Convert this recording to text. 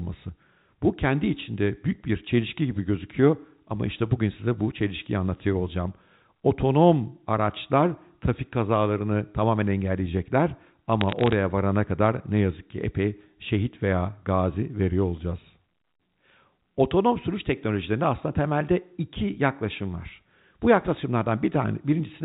olması. Bu kendi içinde büyük bir çelişki gibi gözüküyor ama işte bugün size bu çelişkiyi anlatıyor olacağım. Otonom araçlar trafik kazalarını tamamen engelleyecekler ama oraya varana kadar ne yazık ki epey şehit veya gazi veriyor olacağız. Otonom sürüş teknolojilerinde aslında temelde iki yaklaşım var. Bu yaklaşımlardan bir tane, birincisine